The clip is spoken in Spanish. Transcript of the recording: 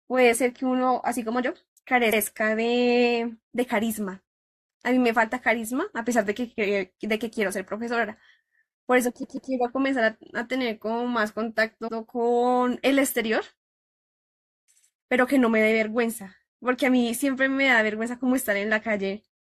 puede ser que uno, así como yo, carezca de, de carisma. A mí me falta carisma, a pesar de que, que- de que quiero ser profesora. Por eso quiero comenzar a, a tener como más contacto con el exterior, pero que no me dé vergüenza, porque a mí siempre me da vergüenza como estar en la calle,